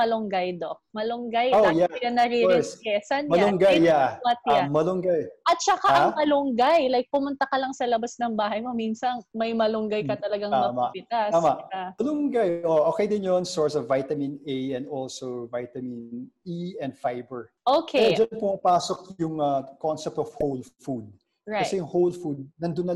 malunggay, Doc. Malunggay, oh, yeah. yun naririnig eh. Saan malunggay, ah, yan? yeah. What malunggay. At saka ha? ang malunggay, like pumunta ka lang sa labas ng bahay mo, minsan may malunggay ka talagang Tama. mapipitas. Tama. Yeah. Malunggay, oh, okay din yun, source of vitamin A and also vitamin E and fiber. Okay. Eh, dyan pumapasok yung uh, concept of whole food. Right. Kasi yung whole food, nandun na